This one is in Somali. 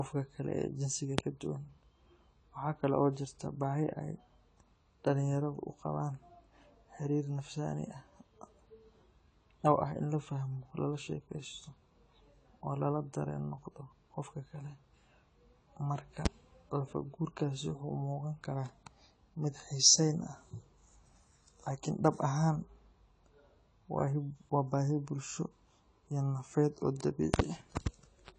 qofka kale ee jinsiga ka duwan. Waxaa kale oo jirta baahi ay dhalinyaradu u qabaan xiriir nafsaani ah oo ah in la fahmo, lala sheekaysto oo lala dareen noqdo qofka kale. Markaa lafa-gurkaasi waxa uu u muuqan karaa mid xiisayn ah, laakiin dhab ahaan waa baahi bulsho iyo nafeed oo dabiici ah.